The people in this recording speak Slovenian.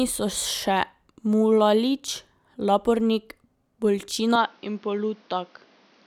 so še Mulalić, Lapornik, Bolčina in Polutak.